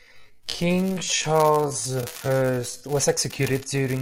King Charles the First was executed during